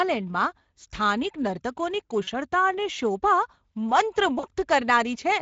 નાગાલેન્ડમાં સ્થાનિક નર્તકોની કુશળતા અને શોભા મંત્રમુગ્ધ કરનારી છે.